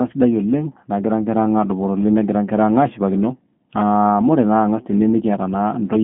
sidai nagira Nkera ang adupore oleng negira Nkera ashipakino adolita entoyie